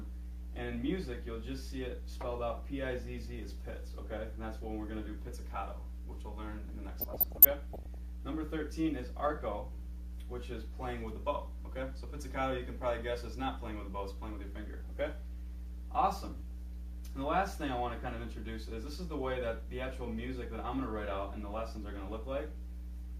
And in music, you'll just see it spelled out P-I-Z-Z is pizz, okay? And that's when we're going to do pizzicato, which we'll learn in the next lesson, okay? Number 13 is arco, which is playing with the bow, okay? So pizzicato, you can probably guess, is not playing with the bow, it's playing with your finger, okay? Awesome. And the last thing I want to kind of introduce is this is the way that the actual music that I'm going to write out and the lessons are going to look like.